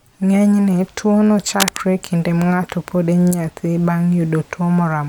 Ngeny'ne tuwono chakore e kinde ma ng'ato pod en nyathi, bang'yudo tuwo moro a